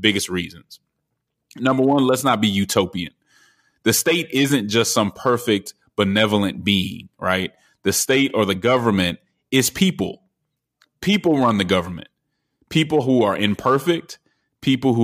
biggest reasons. Number one, let's not be utopian. The state isn't just some perfect benevolent being, right? the state or the government is people. People run the government. People who are imperfect, people who